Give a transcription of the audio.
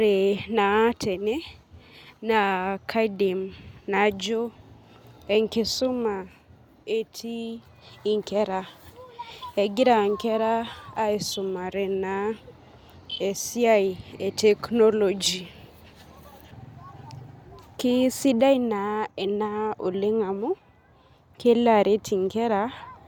Ore na tene na kaidim najo enkisumabetii nkera egira nkera aisumare esiaia e technology na kesidai ena oleng amu kelo aret nkera